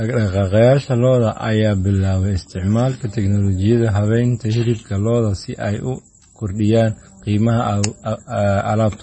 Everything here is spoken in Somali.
Dhaqaaqayaasha lo'da lo'da ayaa bilaabay isticmaalka teknoolojiyadda habaynta hilibka lo'da si ay u kordhiyaan qiimaha alaabtooda.